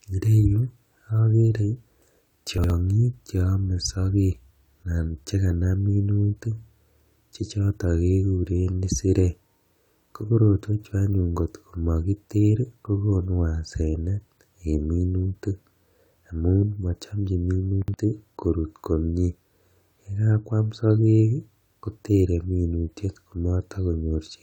Ireyu okere tiongik cheome sokek anan chekanam minutik chechoton kekuren isirek kokorotweju anyun kot komokiter ii kokonu asenet en minutik amun mochomjin minutik korut komie , yekakwam sokek kotere minutiet komotokonyorjigee